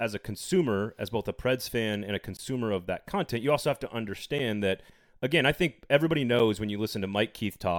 as a consumer, as both a Preds fan and a consumer of that content, you also have to understand that, again, I think everybody knows when you listen to Mike Keith talk